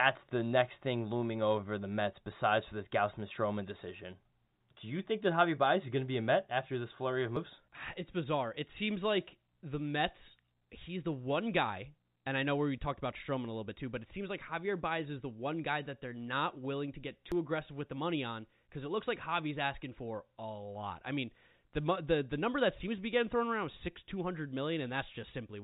that's the next thing looming over the Mets besides for this Gausman Stroman decision. Do you think that Javi Baez is going to be a Met after this flurry of moves? It's bizarre. It seems like the Mets. He's the one guy and I know where we talked about Stroman a little bit too, but it seems like Javier Baez is the one guy that they're not willing to get too aggressive with the money on because it looks like Javi's asking for a lot. I mean, the the the number that seems to be getting thrown around is six two hundred million, and that's just simply